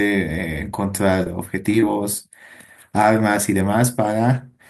eh, encontrar objetivos, armas y demás para